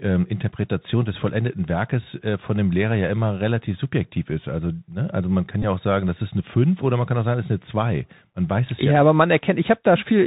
ähm, Interpretation des vollendeten Werkes äh, von dem Lehrer ja immer relativ subjektiv ist. Also, ne? also man kann ja auch sagen, das ist eine 5 oder man kann auch sagen, das ist eine 2. Man weiß es ja. Ja, aber man erkennt, ich habe da viel,